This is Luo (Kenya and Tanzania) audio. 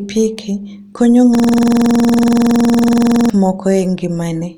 pikipiki konyo moko e ngimane.